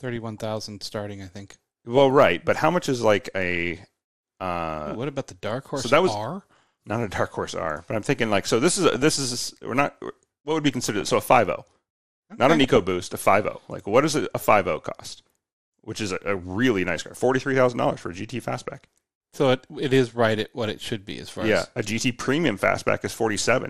31,000 starting, I think. Well, right. But how much is like a. Uh, Ooh, what about the Dark Horse so that was, R? Not a Dark Horse R, but I'm thinking like, so this is, a, this is, we're not, what would be considered? So a 5.0, okay. not an EcoBoost, a 5.0. Like, what does a 5.0 cost? Which is a, a really nice car, $43,000 for a GT Fastback. So it, it is right at what it should be as far yeah, as a GT premium fastback is 47.